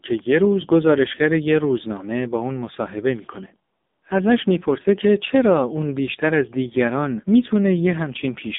که یه روز گزارشگر یه روزنامه با اون مصاحبه میکنه. ازش میپرسه که چرا اون بیشتر از دیگران میتونه یه همچین